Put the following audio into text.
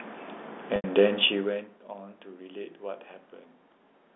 and then she went on to relate what happened